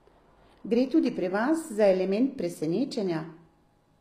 Gre tudi pri vas za element presenečenja?